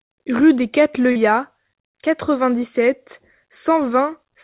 Rue des Cattleyas, quatre-vingt-dix-sept, cent vingt